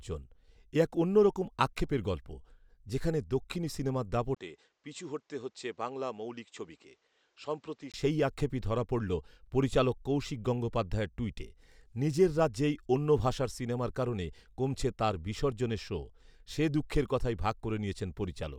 এ এক অন্যরকম আক্ষেপের গল্প৷ যেখানে দক্ষিণী সিনেমার দাপটে পিছু হটতে হচ্ছে বাংলা মৌলিক ছবিকে৷ সম্প্রতি সেই আক্ষেপই ধরা পড়ল পরিচালক কৌশিক গঙ্গোপাধ্যায়ের টুইটে৷ নিজের রাজ্যেই অন্য ভাষার সিনেমার কারণে কমছে তাঁর বিসর্জনের শো৷ সে দুঃখের কথাই ভাগ করে নিয়েছেন পরিচালক৷